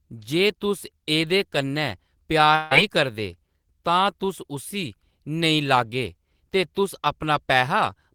जे तुस एह्‌‌‌दे कन्नै प्यार नेईं करदे, तां तुस उस्सी नेईं लाग्गे ते तुस अपना पैहा